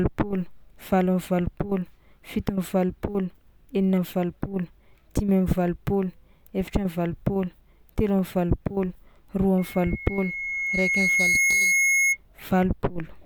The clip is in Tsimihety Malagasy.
am'valopôlo, valo am'valopôlo, fito am'valopôlo, enina am'valopôlo, dimy am'valopôlo, efatra am'valopôlo, telo am'valopôlo, roa am'valopôlo, raiky am'valopôlo, valopôlo.